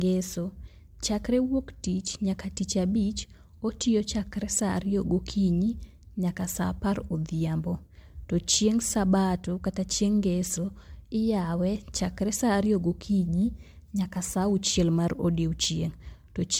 ngeso. Chakre wuok tich nyaka tich abich, otiyo chakre saa ariyo gokinyi nyaka saa apar odhiambo. To chieng' sabato kata chieng' ngeso, iyawe chakre saa ariyo gokinyi nyaka saa auchiel mar odiechieng'. To